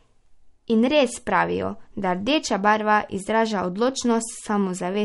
In res, pravijo, da rdeča barva izraža odločnost, samozavest